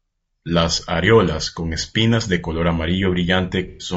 Las areolas con espinas de color amarillo brillante son